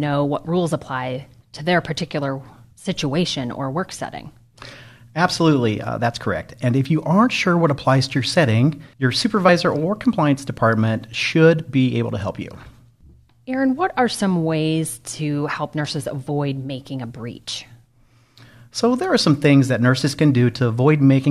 know what rules apply to their particular situation or work setting. Absolutely, uh, that's correct. And if you aren't sure what applies to your setting, your supervisor or compliance department should be able to help you. Aaron, what are some ways to help nurses avoid making a breach? So, there are some things that nurses can do to avoid making